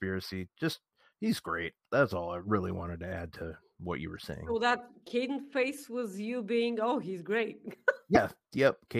conspiracy. Just he's great. That's all I really wanted to add to what you were saying. Well, that Caden face was you being, oh, he's great. yeah. Yep.